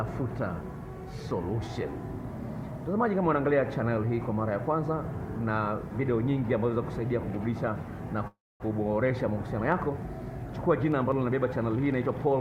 tafuta solution. Mtazamaji, kama unaangalia channel hii kwa mara ya kwanza, na video nyingi ambazo za kusaidia kuburudisha na kuboresha mahusiano yako, chukua jina ambalo linabeba channel hii, inaitwa Paul Mwaipopo.